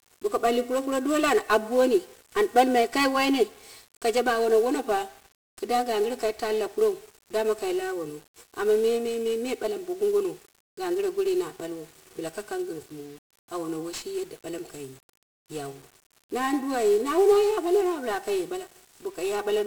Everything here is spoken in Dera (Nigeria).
buka ɓalli puropuro dole an abbooni a ɓalmai, kai waine, ka jaɓe awona wonofa kɨda ganggɨre kai taghɨlla puro dama kai la awono amma mememe balam bo gonggono, ganggɨre me ɓalai na ɓalwow ka kanghi gɨn komowo, awono woi shi yadda ɓalam kai yau. Nangda? O na wono ya bala awo kaye ɓala, bowo kai ɓalau